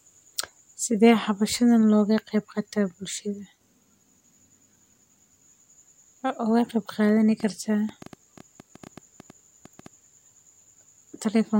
Sidhe hoshan oga qeb qadani kartaa bulshaada waxaa oga qadan kartaa talefonka